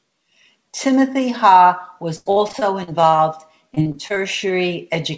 Timothy Ha was also involved in tertiary